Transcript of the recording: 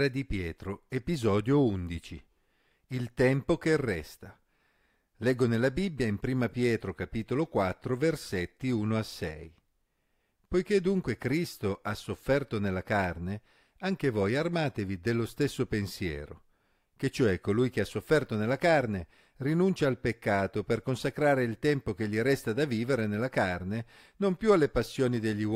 di Pietro, episodio 11. Il tempo che resta. Leggo nella Bibbia in Prima Pietro capitolo 4 versetti 1 a 6. Poiché dunque Cristo ha sofferto nella carne, anche voi armatevi dello stesso pensiero, che cioè colui che ha sofferto nella carne rinuncia al peccato per consacrare il tempo che gli resta da vivere nella carne non più alle passioni degli